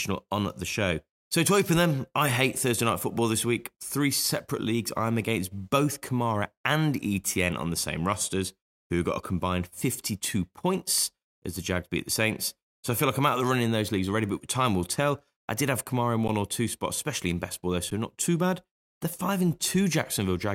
on the show. So to open them, I hate Thursday night football this week. Three separate leagues. I'm against both Kamara and ETN on the same rosters, who got a combined 52 points as the Jags beat the Saints. So I feel like I'm out of the running in those leagues already, but time will tell. I did have Kamara in one or two spots, especially in best ball there, so not too bad. The five and two Jacksonville Jaguars